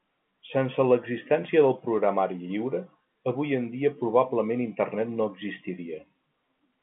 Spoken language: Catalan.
Sense l'existència del programari lliure, avui en dia probablement Internet no existiria.